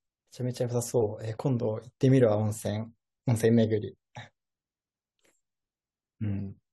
ちゃめちゃ良さそう。え、今度行ってみるわ、温泉。温泉巡り。うん。